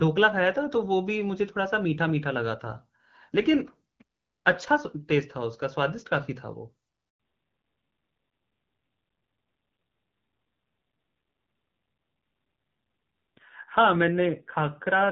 ढोकला खाया था तो वो भी मुझे थोड़ा सा मीठा मीठा लगा था लेकिन अच्छा टेस्ट था उसका स्वादिष्ट काफी था वो हाँ मैंने खाकरा